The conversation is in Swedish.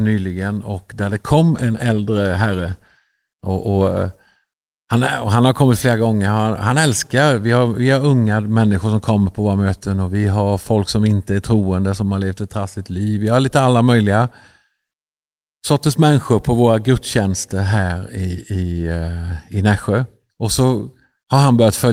nyligen och där det kom en äldre herre och, och han, är, han har kommit flera gånger. Han, han, älskar, vi har, vi har unga människor som kommer på våra möten och vi har folk som inte är troende, som har levt ett trassligt liv. Vi har lite alla möjliga sorters människor på våra gudstjänster här i, i, eh, i Nässjö. Och så har han börjat följa